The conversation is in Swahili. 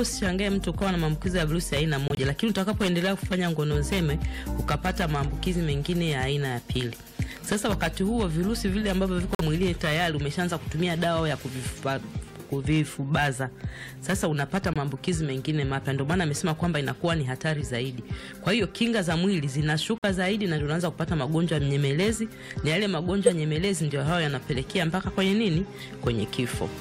usishangae mtu ukawa na maambukizi ya virusi aina moja, lakini utakapoendelea kufanya ngono zeme ukapata maambukizi mengine ya aina ya pili. Sasa wakati huo virusi vile ambavyo viko mwilini tayari umeshaanza kutumia dawa ya kuvifupa kuvifubaza. Sasa unapata maambukizi mengine mapya, ndio maana amesema kwamba inakuwa ni hatari zaidi. Kwa hiyo kinga za mwili zinashuka zaidi, na tunaanza kupata magonjwa ya nyemelezi, Ni yale magonjwa nyemelezi ndio hayo yanapelekea mpaka kwenye nini, kwenye kifo.